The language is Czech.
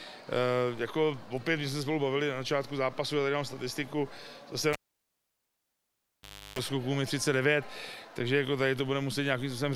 Eh, jako opět, když jsme spolu bavili na začátku zápasu, já tady mám statistiku, zase skoků, mi 39, takže jako tady to bude muset nějakým způsobem